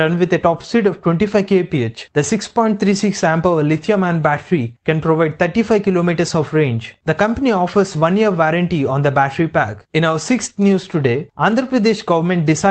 run with a top speed of 25 kph. The 6.36 amp hour lithium-ion battery can provide 35 kilometers of range. The company offers 1 year warranty on the battery pack. In our sixth news today, Andhra Pradesh government decided